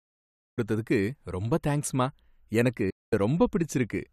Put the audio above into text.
டிரெஸ்ஸை கொடுத்ததுக்கு ரொம்ப தேங்க்ஸ்மா! எனக்கு இதை ரொம்ப பிடிச்சிருக்கு.